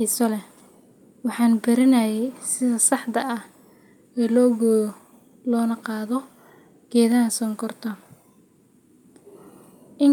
xiiso leh. Waxaan baranayay sida saxda ah ee loo gooyo loona qaado geedaha sonkorta. In